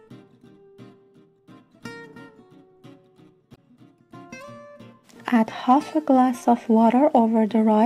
Add half a glass of water over the